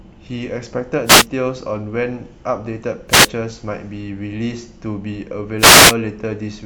he expected details on when updated patches might be released to be available later this